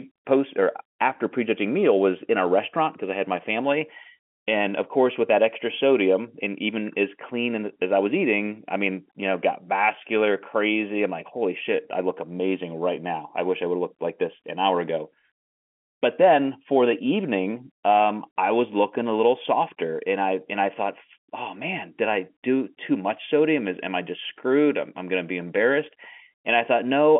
post or after prejudging meal was in a restaurant because I had my family. And of course, with that extra sodium, and even as clean as I was eating, I mean, you know, got vascular, crazy. I'm like, holy shit, I look amazing right now. I wish I would have looked like this an hour ago. But then for the evening, um, I was looking a little softer, and I and I thought, oh man, did I do too much sodium? Is am I just screwed? I'm, I'm going to be embarrassed. And I thought, no,